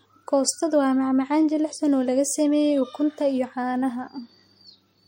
Custard waa macmacaan jilicsan oo laga sameeyay ukunta iyo caanaha.